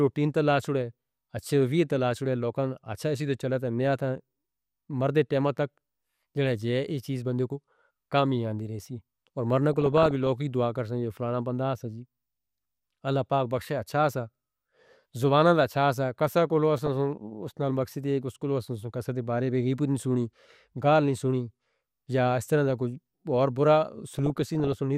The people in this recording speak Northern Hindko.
روٹین تلاش ہڑے، اچھے ویعت تلاش ہڑے، لوکن اچھا اس کے چلتے ہیں، نیا تاں مردے ٹیمہ تک، جیہے یہ چیز بندے کو کامیان دی رہی تھی، اور مرنا کے لو باج بھی لوگ بہت کرسن، یہ فلانا بندہ آسا جی، اللہ پاک بخشے اچھا آسا، زبان آندھا اچھا آسا، قصہ کو لوہ سنسن، اسنال مقصد ہے کہ اس کو لوہ سنسن، قصہ دی بارے میں کوئی بھی نہیں سنی، گال نہیں سنی، یا اس طرح دا کوئی اور برا سلوک کسی نے لوہ سن نہیں